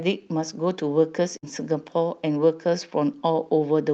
credit must go to workers in Singapore and workers from all over the